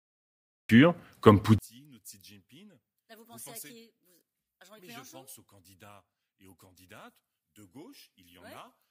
face dictatures comme Poutine ou Xi Jinping vous pensez, à qui je pense aux candidats et aux candidates de gauche, il y en a,